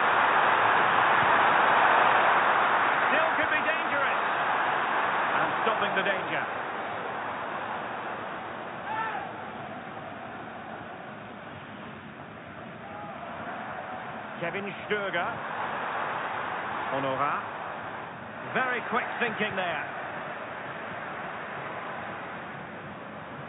Still could be dangerous. And stopping the danger. Kevin Stöger. Honorat. Very quick thinking there.